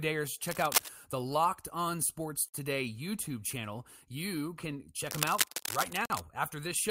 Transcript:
dayers, check out the Locked On Sports Today YouTube channel. You can check them out right now after this